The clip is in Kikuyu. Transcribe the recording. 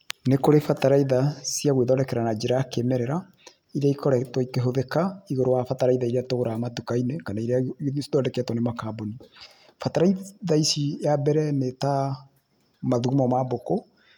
Nĩ kũrĩ bataraitha cia gwĩthondekera na njĩra ya kĩmerera iria ikoretwo ikĩhũthĩka igũrũ wa bataraitha iria tũgũraga matukainĩ kana irĩa cithondeketwo nĩ makambuni. Bataraitha ici ya mbere nĩ ta; mathugumo ma mbũkũ,